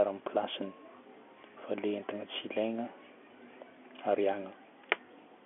amin'ny placeny fa ilay entana tsy ilaigna ariagna.